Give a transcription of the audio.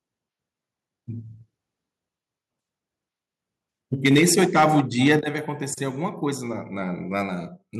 Porque nesse oitavo dia deve acontecer alguma coisa na, na, na- na- no